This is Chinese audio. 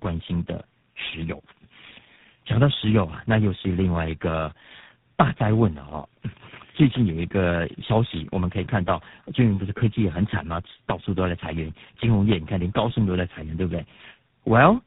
关心的石油。讲到石油啊，那又是另外一个。大灾问啊！最近有一个消息，我们可以看到，最近不是科技也很惨吗？到处都在裁员，金融业你看连高盛都在裁员，对不对？Well，